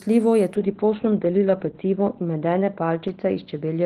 Milostljivo je tudi poslom delila pecivo in medene palčice iz čebeljega